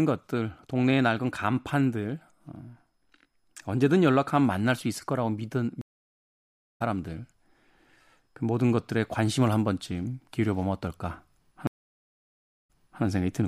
것들, 동네에 낡은 간판들, 어, 언제든 연락하면 만날 수 있을 거라고 믿은, 사람들, 그 모든 것들에 관심을 한 번쯤 기울여보면 어떨까 하는 생각이 드는군요.